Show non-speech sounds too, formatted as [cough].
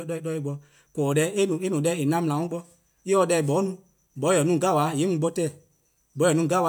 'do eh bo. :korn deh [hesitation] eh no deh :eh na-a worn bo. eh :se deh 'moeh-a no-a :mor 'moeh taa-eh no 'gabaa :yee' eh mu bo :tehn, :mor 'moeh :taa-eh no 'gabaa